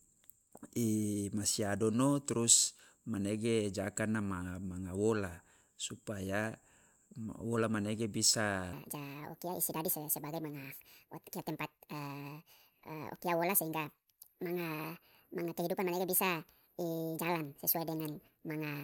i masi adono, trus manege jakana ma manga wola, supaya wola manege bisa ja o kia bisa i sidadi se sebagai manga o kia tempat o kia wola sehingga manga manga kehidupan manege bisa i jalan sesuai dengan manga